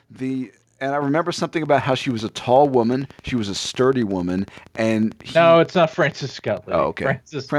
The and I remember something about how she was a tall woman, she was a sturdy woman, and he, no, it's not Francis Scott Liddy. Oh, okay. Francis,